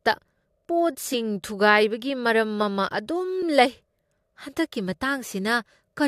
ꯄꯣꯠꯁꯤꯡ ꯊꯨꯒꯥꯏꯕꯒꯤ ꯃꯔꯝ ꯑꯃ ꯑꯗꯨꯝ ꯂꯩ ꯫ ꯍꯟꯗꯛꯀꯤ ꯃꯇꯥꯡꯁꯤꯅ